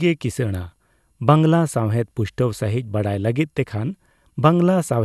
ᱜᱮ ᱠᱤᱥᱟᱹᱬᱟ ᱾ ᱵᱟᱝᱞᱟ ᱥᱟᱣᱦᱮᱫ ᱯᱩᱥᱴᱟᱹᱣ ᱥᱟᱸᱦᱤᱡ ᱵᱟᱰᱟᱭ ᱞᱟᱹᱜᱤᱫ ᱛᱮᱠᱷᱟᱱ ᱵᱟᱝᱞᱟ ᱥᱟᱣᱦᱮᱫ